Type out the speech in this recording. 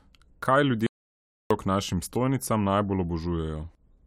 Kaj ljudje, k našim stojnicam, najbolj obožujejo?